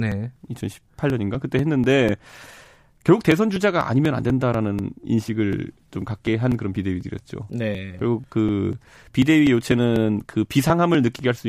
네. 2018년인가 그때 했는데 결국 대선 주자가 아니면 안 된다라는 인식을 좀 갖게 한 그런 비대위들이었죠. 네. 그리고 그 비대위 요체는 그 비상함을 느끼게 할 수